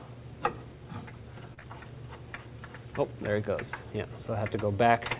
Oh, there it goes. Yeah, so I have to go back